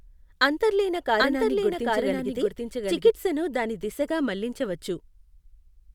అంతర్లీన కారణాన్ని గుర్తించగలిగితే, చికిత్సను దాని దిశగా మళ్ళించవచ్చు.